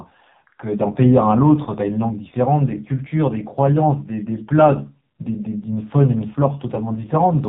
que d'un pays à l'autre, tu as une langue différente, des cultures, des croyances, des, des plats, des- des- d'une faune et une flore totalement différentes.